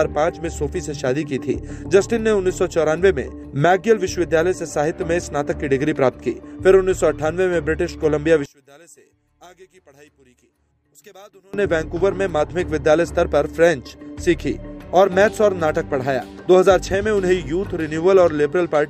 2005 में सोफी से शादी की थी जस्टिन ने उन्नीस में मैगियल विश्वविद्यालय से साहित्य में स्नातक की डिग्री प्राप्त की फिर उन्नीस में ब्रिटिश कोलंबिया विश्वविद्यालय से आगे की पढ़ाई पूरी की उसके बाद उन्होंने वैंकूवर में माध्यमिक विद्यालय स्तर पर फ्रेंच सीखी और मैथ्स और नाटक पढ़ाया 2006 में उन्हें यूथ रिन्यूअल और लिबरल पार्टी